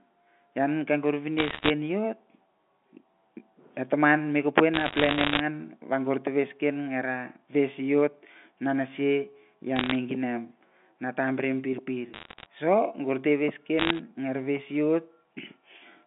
ian kehgo vinis ken uot eh taman me kupuen an planin ngan wahgor ta whis ken erah whis uot naneseh ian me gineh natampirpir so gorte whis ken ngar whis uot